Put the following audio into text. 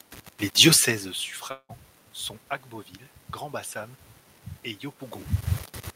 Les diocèses suffragants sont Agboville, Grand-Bassam et Yopougon.